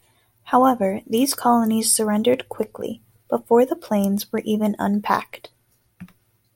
However, these colonies surrendered quickly, before the planes were even unpacked.